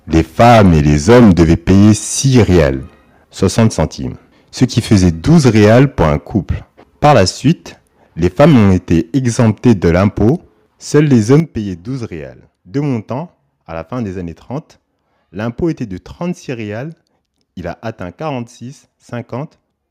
Les femmes et les hommes devaient payer 6 rials, 60 centimes, ce qui faisait 12 rials pour un couple. Par la suite, les femmes ont été exemptées de l'impôt, seuls les hommes payaient 12 rials. De mon temps, à la fin des années 30, l'impôt était de 36 rials, il a atteint 46, 50,